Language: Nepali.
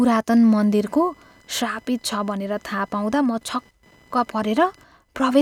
पुरातन मन्दिरको श्रापित छ भनेर थाह पाउँदा म छक्क परेर